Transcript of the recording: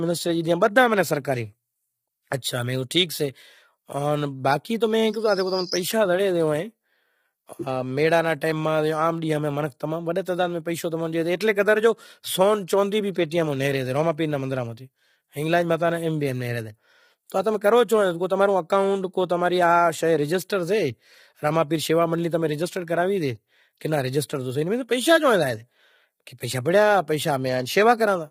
نا پتا ہتا ای بھی رازا ہتا ای رازا ہتا تو پوہتے چار بھائی ہتا تو راجا وشوا منتر نا پتا شری ویچار کریو